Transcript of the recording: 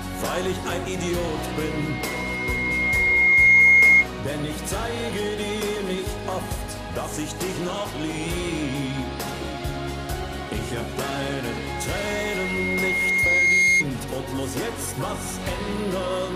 weil ich ein Idiot bin. Denn ich zeige dir nicht oft, dass ich dich noch lieb. Ich hab deine nicht verdient und muss jetzt was ändern.